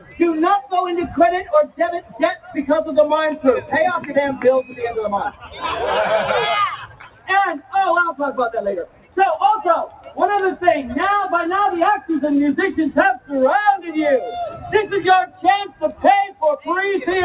Do not go into credit or debit debt because of the Mime Troupe. Pay off your damn bills at the end of the month. And, oh, I'll talk about that later. So, also, one other thing. Now, by now, the actors and musicians have surrounded you. This is your chance to pay for free theater.